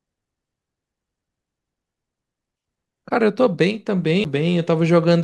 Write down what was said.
Cara, eu tô bem também, bem. Eu tava jogando